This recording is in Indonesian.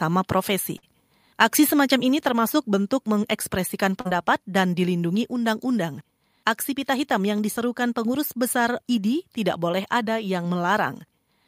sesama profesi. Aksi semacam ini termasuk bentuk mengekspresikan pendapat dan dilindungi undang-undang. Aksi pita hitam yang diserukan pengurus besar IDI tidak boleh ada yang melarang.